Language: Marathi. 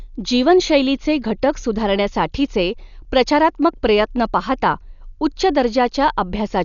जीवनशैलीचे घटक सुधारण्यासाठीचे प्रचारात्मक प्रयत्न पाहता, उच्च दर्जाच्या अभ्यासाची